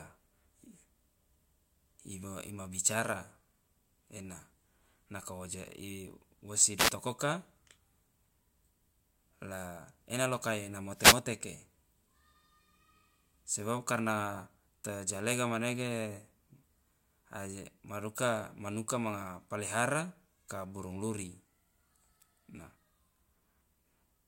ima bicara ena nako woja i wosi dotokoka la ena lo kai ena mote moteke sebab karna tojalega manege aje maruka manuka manga palihara ka burung luri na